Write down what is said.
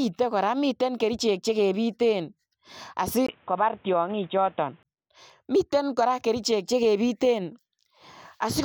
kora, miten kerichek chekebiten asikobar tiong'ichoton, miten kora kerichek chekebiten